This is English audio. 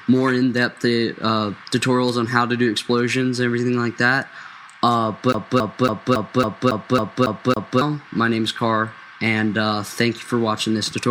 more in depth uh, tutorials on how to do explosions and everything like that. Uh, but now, my name is Carr, and uh, thank you for watching this